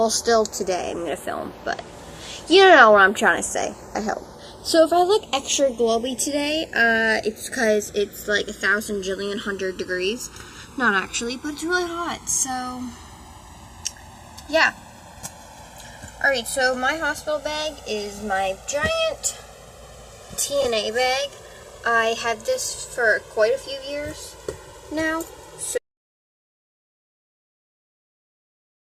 Well, still today I'm going to film, but you know what I'm trying to say, I hope. So if I look extra globy today, uh, it's because it's like a thousand jillion hundred degrees. Not actually, but it's really hot, so yeah. Alright, so my hospital bag is my giant TNA bag. I had this for quite a few years now, so